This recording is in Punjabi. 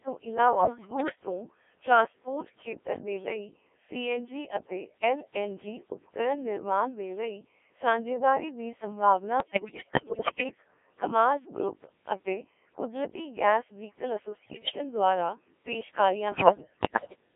ਤੋਂ ਇਲਾਵਾ, ਰੂਸ ਤੋਂ, ਟਰਾਸਪੋਰਟ ਖੇਤਰ ਦੇ ਲਈ ਸੀਐੱਨਜੀ ਅਤੇ ਐੱਲਐੱਨਜੀ ਉਪਕਰਣ ਨਿਰਮਾਣ ਦੇ ਲਈ ਸਾਂਝੇਦਾਰੀ ਦੀ ਸੰਭਾਵਨਾ ਤੇ ਰੋਸਟੇਕ, ਕਾਮਾਜ਼ ਗਰੁੱਪ ਅਤੇ ਕੁਦਰਤੀ ਗੈਸ ਵਹੀਕਲ ਐਸੋਸੀਏਸ਼ਨ ਦੁਆਰਾ ਪੇਸ਼ਕਾਰੀਆਂ ਸਨ।